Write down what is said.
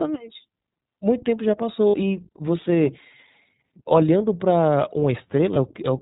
exatamente. Muito tempo já passou e você olhando para uma estrela, é o que é o